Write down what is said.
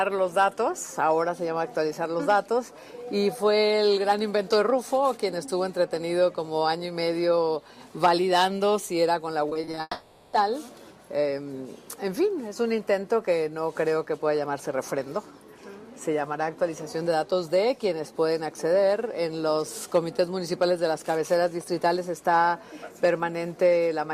los datos, ahora se llama actualizar los datos, y fue el gran invento de Rufo, quien estuvo entretenido como año y medio validando si era con la huella digital. Em, en fin, es un intento que no creo que pueda llamarse refrendo, se llamará actualización de datos de quienes pueden acceder. En los comités municipales de las cabeceras distritales está permanente la